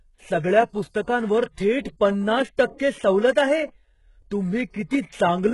सगळ्या पुस्तकांवर थेट पन्नास टक्के सवलत आहे. तुम्ही किती चांगलं